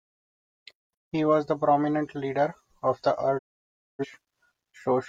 He was a prominent leader of the early